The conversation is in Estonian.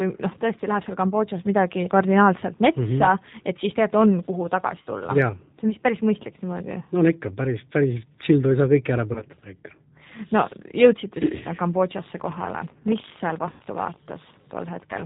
kui noh, tõesti läheb seal Kambodžas midagi kardinaalselt metsa mm, -hmm. et siis tegelikult on, kuhu tagasi tulla. see on vist päris mõistlik niimoodi. no on ikka, päris, päris sildu ei saa kõiki ära põletada ikka. no jõudsite siis sinna Kambodžasse kohale, mis seal vastu vaatas tol hetkel?